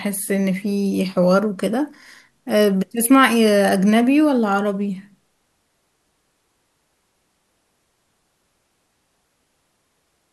بحس ان في حوار وكده أه بتسمع إيه، اجنبي ولا عربي